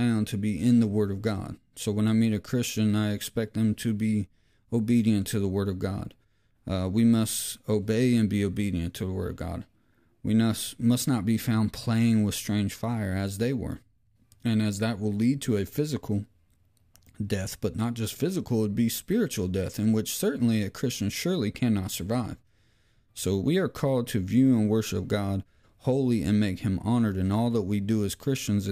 found to be in the Word of God. So when I meet a Christian, I expect them to be obedient to the Word of God. Uh, we must obey and be obedient to the word of God. We must, must not be found playing with strange fire as they were. And as that will lead to a physical death, but not just physical, it would be spiritual death, in which certainly a Christian surely cannot survive. So we are called to view and worship God holy and make him honored in all that we do as Christians